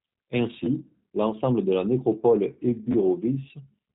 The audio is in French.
Ainsi, l'ensemble de la nécropole éburovice